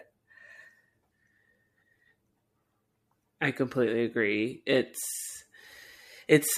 I completely agree. It's it's